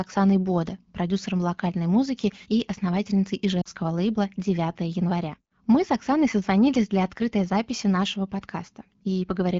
Оксаной Бода, продюсером локальной музыки и основательницей ижевского лейбла «9 января». Мы с Оксаной созвонились для открытой записи нашего подкаста и поговорили